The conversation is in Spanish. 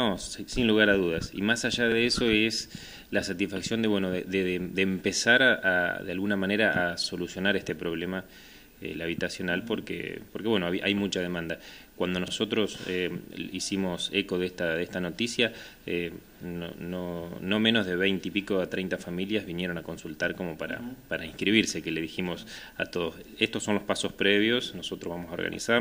No, sin lugar a dudas. Y más allá de eso es la satisfacción de, bueno, de, empezar de alguna manera a solucionar este problema el eh, habitacional porque, porque bueno, hay mucha demanda. Cuando nosotros eh, hicimos eco de esta, de esta noticia, eh, no, menos de 20 y pico a 30 familias vinieron a consultar como para, para inscribirse, que le dijimos a todos, estos son los pasos previos, nosotros vamos a organizarnos